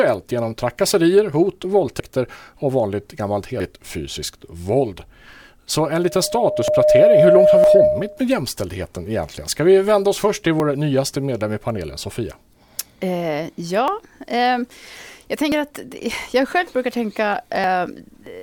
genom trakasserier, hot, våldtäkter och vanligt gammalt hedligt fysiskt våld. Så en liten statusuppdatering. Hur långt har vi kommit med jämställdheten egentligen? Ska vi vända oss först till vår nyaste medlem i panelen, Sofia? Eh, ja, eh, jag tänker att jag själv brukar tänka eh,